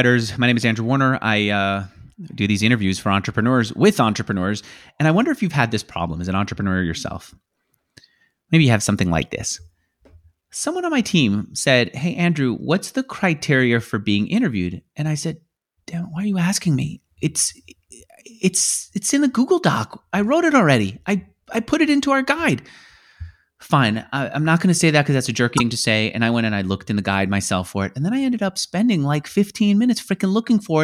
fighters. My name is Andrew Warner. I uh, do these interviews for entrepreneurs with entrepreneurs. And I wonder if you've had this problem as an entrepreneur yourself. Maybe you have something like this. Someone on my team said, Hey, Andrew, what's the criteria for being interviewed? And I said, Damn, why are you asking me? It's it's it's in the Google Doc. I wrote it already. I I put it into our guide fine. I, am not going to say that because that's a jerky thing to say. And I went and I looked in the guide myself for it. And then I ended up spending like 15 minutes freaking looking for